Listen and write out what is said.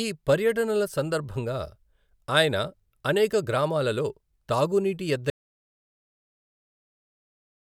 ఈ పర్యటనల సందర్భంగా, ఆయన అనేక గ్రామాలలో తాగునీటి ఎద్దడి